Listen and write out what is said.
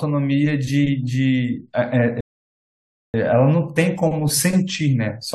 autonomia de, de é, é, é, ela não tem como sentir, né? Só